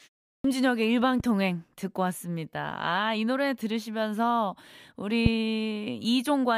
임진혁의 일방통행 듣고 왔습니다. 아, 이 노래 들으시면서 우리 이종관님,